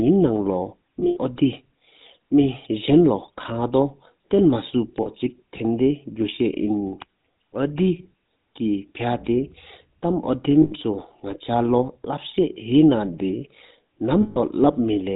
འོ་དེ་ཀེ་ཕཏེ་ཏམ་འོ་དམ་ཆུ་ནག་ཆ་ལོ་ལབ་ཤེ་ཧེ་ན་དེ་ནམ་ལོ་ལབ་མེ་ལེ།